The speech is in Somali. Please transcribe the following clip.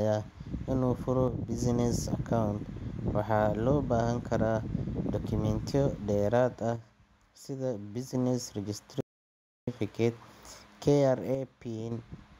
inuu furo business account, waxaa loo baahan karaa dukumeentiyo dheeraad ah sida business registration certificate, KRA pin,